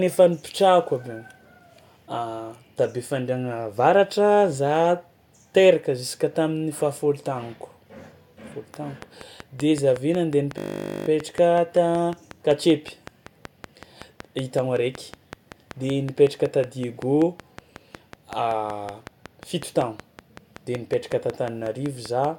efa nipetrahako abiny: ta Befandriagna avaratra za teraka juska tamin'ny fahafolo tagnako folo tagnako de za avy eo nandeha ta Katsepy i tagno araiky de nipetraka ta Diego fito tagno de nipetraka ta Antananarivo za